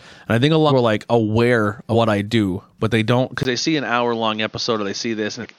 and i think a lot people are like aware of what i do but they don't because they see an hour long episode or they see this and like